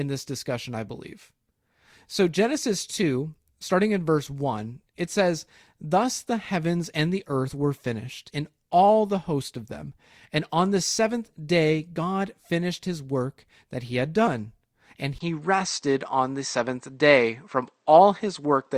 this discussion, I believe. So, Genesis 2, starting in verse 1, it says, Thus the heavens and the earth were finished, and all the host of them. And on the seventh day, God finished his work that he had done, and he rested on the seventh day from all his work that